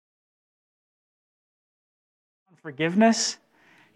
heart. God wants you to work with you on forgiveness, you